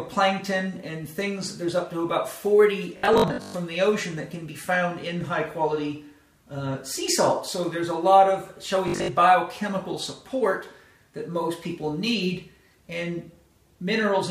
microplankton and things, there's up to about 40 elements from the ocean that can be found in high quality uh, sea salt. So there's a lot of, shall we say, biochemical support that most people need. And minerals